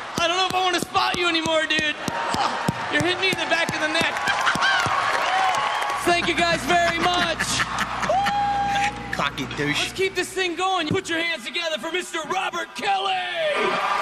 I don't know if I want to spot you anymore, dude. Ah. You're hitting me in the back of the neck. Thank you guys very much. Cocky douche. Let's keep this thing going. Put your hands together for Mr. Robert Kelly.